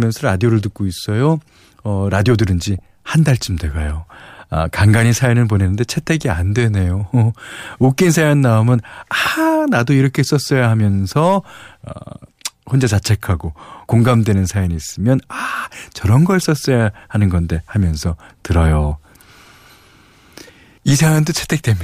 라디오를 듣고 있어요. 어, 라디오 들은 지 한 달쯤 돼가요. 아, 간간히 사연을 보내는데 채택이 안 되네요. 웃긴 사연 나오면, 아, 나도 이렇게 썼어야 하면서, 어, 혼자 자책하고 공감되는 사연이 있으면 아 저런 걸 썼어야 하는 건데 하면서 들어요. 이 사연도 채택됩니다.